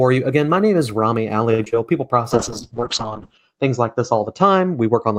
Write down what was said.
for you again my name is rami alijil people processes works on things like this all the time we work on the